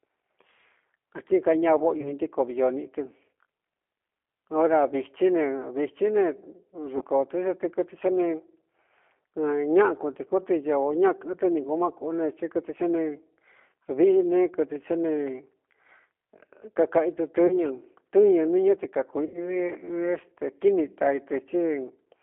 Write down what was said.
tín gai ña vóꞌoiū intíko viꞌi oni tɨ ora vīthí ne vīthí ne dukā ō té́ sa tɨ kɨtɨ sá ne ñáꞌa kuntīkún tɨ aō ña kɨ̄ꞌɨ tɨ́ niꞌ ngo má kūꞌú ne sí kɨtɨ sá ne viꞌi ne kɨtɨ sá ne kakaꞌitɨ tɨñɨ tɨ́ñɨ ne ña tɨ kakūi dɨ éste kíni ta i tɨ̄ cí.